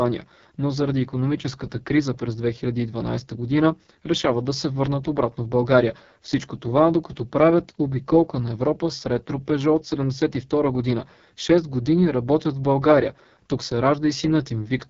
Испания. Но заради економическата криза през 2012 година решават да се върнат обратно в България. Всичко това, докато правят обиколка на Европа сред трупежа от 72 година. 6 години работят в България. Тук се ражда и синът им, Виктор,